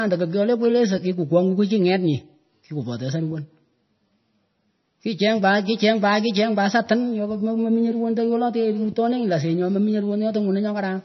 enda kyole kwelesah kikuh kwang kukiy kingetanyih kikupotesan ruwon kicheng pat kicheng pat satin nyopah mememinyeh ruwandah nyoh tangunah nyoh karam